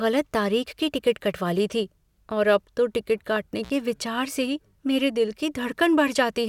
गलत तारीख़ की टिकट कटवा ली थी और अब तो टिकट काटने के विचार से ही मेरे दिल की धड़कन बढ़ जाती